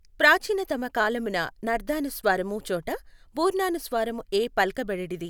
ప్రాచీనతమ కాలమున నర్థానుస్వారము చోట బూర్ణానుస్వారమఏ పల్కబడేడిది.